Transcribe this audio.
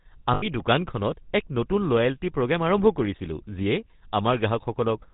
দোকানখনত এক নতুন লয়েল্টী প্ৰগ্ৰেম আৰম্ভ কৰিছিলো যিয়ে আমাৰ গ্ৰাহকসকলক